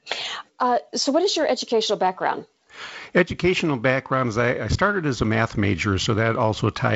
Uh, so, what is your educational background? Educational background is I, I, started as a math major, so that also ties